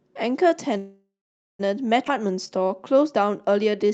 anchor tenant Metro department store closed down earlier this